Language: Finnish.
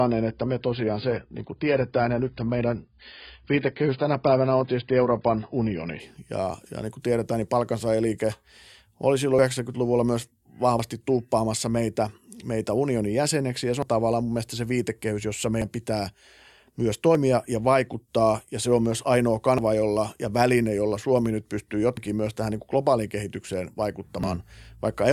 että me tosiaan se niin kuin tiedetään ja nythän meidän viitekehys tänä päivänä on tietysti Euroopan unioni ja, ja niin kuin tiedetään, niin palkansaajaliike oli silloin 90-luvulla myös vahvasti tuuppaamassa meitä, meitä unionin jäseneksi ja se on tavallaan mun mielestä se viitekehys, jossa meidän pitää – myös toimia ja vaikuttaa, ja se on myös ainoa kanava jolla, ja väline, jolla Suomi nyt pystyy jotenkin myös tähän niin kuin globaaliin kehitykseen vaikuttamaan, mm. vaikka